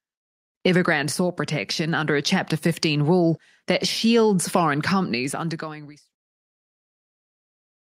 Evergrande sought protection under a Chapter 15 rule that shields foreign companies undergoing restructuring from creditors that hope